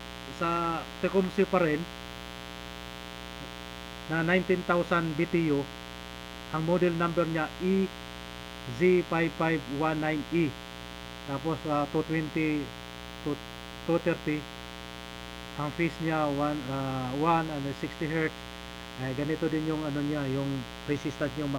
sa Tecumseh pa rin na 19,000 BTU ang model number niya EZ5519E e. tapos uh, 220 to 230 ang fees niya 1 uh, 1 and 60 Hz ay, eh, ganito din yung ano niya, yung resistance niyo